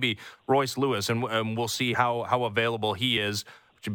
Royce Lewis, and, and we'll see how how available he is to